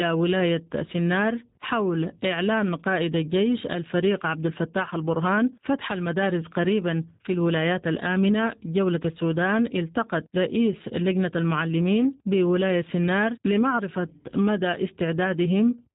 ولاية سنار حول إعلان قائد الجيش الفريق عبد الفتاح البرهان فتح المدارس قريبا في الولايات الآمنة جولة السودان التقت رئيس لجنة المعلمين بولاية سنار لمعرفة مدى استعدادهم